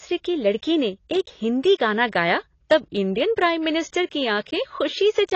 मिस्र की लड़की ने एक हिंदी गाना गाया तब इंडियन प्राइम मिनिस्टर की आँखें खुशी से